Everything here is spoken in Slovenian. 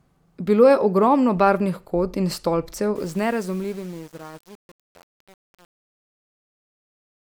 Bilo je ogromno barvnih kod in stolpcev z nerazumljivimi izrazi, kot sta estradiol in androgenost.